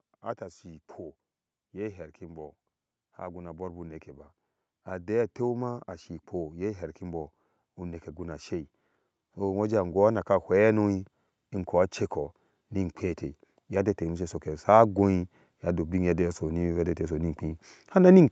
ata shi kpo yeherkibo ha guna borbu unekeba adeateuma ashi yei her kinbo uneke guna shei oo nwo uje angwa anaka ahwei hano imbo a ceko ninkpite uyedde te nyom se soke sa goi yedde obin g sa uyedde ete se so ninkpi hannan ninkpi